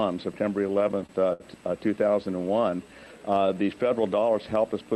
September 11th, uh, uh 2001. Uh, these federal dollars helped us put